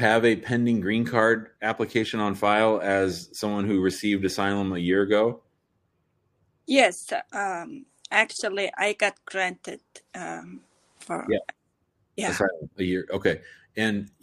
have a pending green card application on file as someone who received asylum a year ago yes um actually I got granted um, for yeah, yeah. a year. Okay, and